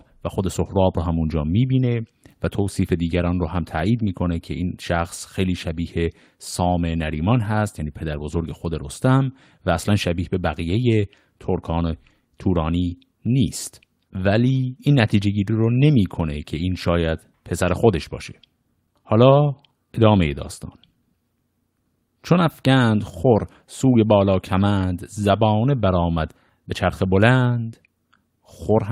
و خود سخراب رو هم اونجا میبینه و توصیف دیگران رو هم تایید میکنه که این شخص خیلی شبیه سام نریمان هست یعنی پدر بزرگ خود رستم و اصلا شبیه به بقیه ترکان تورانی نیست ولی این نتیجه گیری رو نمیکنه که این شاید پسر خودش باشه حالا ادامه داستان چون افکند خور سوی بالا کمند زبانه برآمد به چرخ بلند خور